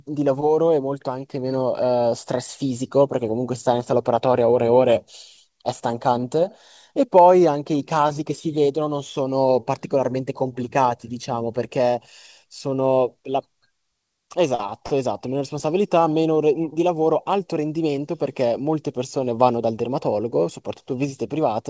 di lavoro e molto anche meno eh, stress fisico, perché comunque stare in sala operatoria ore e ore è stancante. E poi anche i casi che si vedono non sono particolarmente complicati, diciamo, perché sono la... Esatto, esatto, meno responsabilità, meno re- mhmm, di lavoro, alto rendimento perché molte persone vanno dal dermatologo, soprattutto visite private,